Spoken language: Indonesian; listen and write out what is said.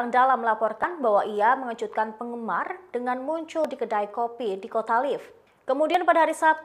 dalam melaporkan bahwa ia mengejutkan penggemar dengan muncul di kedai kopi di kota Lviv. Kemudian pada hari Sabtu,